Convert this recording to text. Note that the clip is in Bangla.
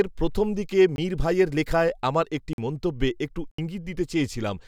প্রথম দিকে মীর ভাইয়ের লেখায় আমার একটি মন্তব্যে একটু ঈংগিত দিতে চেয়েছিলাম,